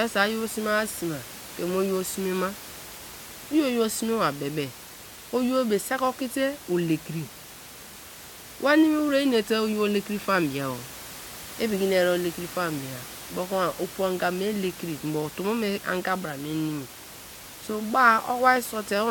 yeriso a yio sme-e sme-e ke mu o yio sme ma; i oyio sme ba be be; oyibo be sakiokite ole kri, wa ninu wer wa nete oyio le kri fam bia- o. Ipiki ne orebo lekri fam bra opuanga me lekri mbo tombo me anga bra mie mimi bo ba o waisote ora